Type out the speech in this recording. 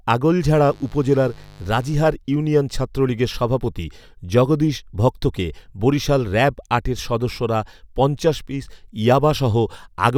আগৈলঝাড়া উপজেলার রাজিহার ইউনিয়ন ছাত্রলীগের সভাপতি জগদীশ ভক্তকে বরিশাল র‍্যাব আটের সদস্যরা পঞাশ পিস ইয়াবাসহ